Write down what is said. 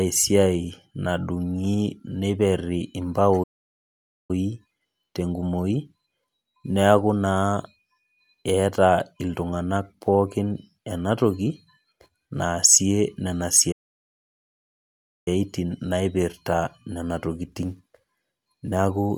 esiai nadung'i niperri imbaoi tenkumoyu, neeku naa eeta iltung'anak pookin enatoki, naasie nena siaitin naipirta nena tokiting. Neeku